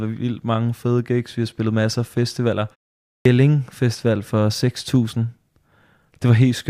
vildt mange fede gigs, vi har spillet masser af festivaler. Jelling Festival for 6.000. Det var helt